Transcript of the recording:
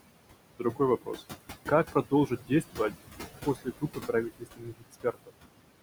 Другой вопрос: как продолжить действовать после группы правительственных экспертов?